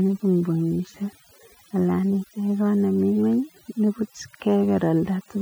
pung'pungishek anan itech kot nemi ng'weny nepuch keker olda